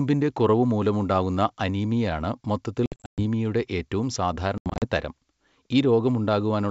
ഇരുമ്പിന്റെ കുറവ് മൂലമുണ്ടാകുന്ന അനീമിയയാണ് മൊത്തത്തിൽ അനീമിയയുടെ ഏറ്റവും സാധാരണമായ തരം, ഈ രോഗമുണ്ടാകുവാനുള്ള